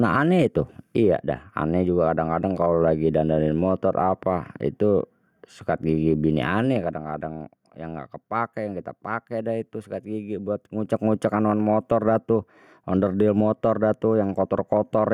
kegunaannya itu iya dah, ane juga kadang kadang kalau lagi dandanin motor apa itu sikat gigi bini ane kadang kadang ya enggak kepakai yang kita pakai deh itu sikat gigi buat ngucek nguncek anoan motor dah tuh onderdil motor dah tu yang kotor kotor